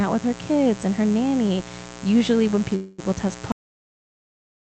out with her kids and her nanny. Usually, when people test